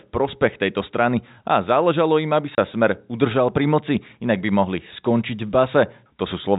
v prospech tejto strany a záležalo im, aby sa Smer udržal pri moci, inak by mohli skončiť v base. To sú slova